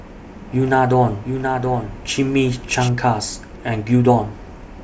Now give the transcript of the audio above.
Unadon Chimichangas and Gyudon